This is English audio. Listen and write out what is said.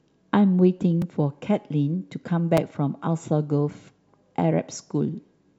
I am waiting for Cathleen to come back from Alsagoff Arab School